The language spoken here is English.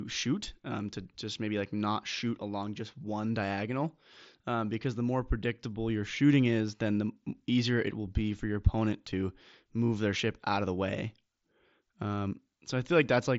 shoot um, to just maybe like not shoot along just one diagonal um, because the more predictable your shooting is then the easier it will be for your opponent to move their ship out of the way um, so i feel like that's like